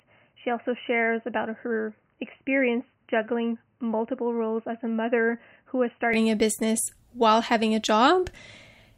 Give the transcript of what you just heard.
She also shares about her experience juggling multiple roles as a mother who was starting a business while having a job.